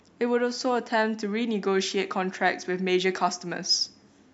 it would also attempt to renegotiate contracts with major customers